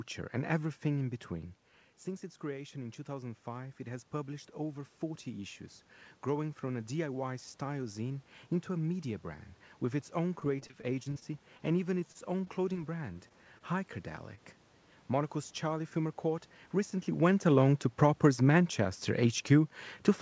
culture, and everything in between. Since its creation in 2005, it has published over 40 issues, growing from a DIY style zine into a media brand with its own creative agency and even its own clothing brand, Hikerdelic. Monocle's Charlie Filmer-Court recently went along to Proper's Manchester HQ to